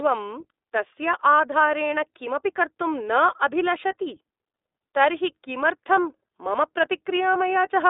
त्वं तस्य आधारेण किमपि कर्तुं न अभिलषति तर्हि किमर्थं मम प्रतिक्रियाम् अयाचः?